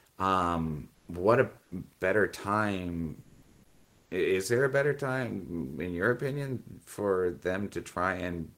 Um what a better time is there a better time in your opinion for them to try and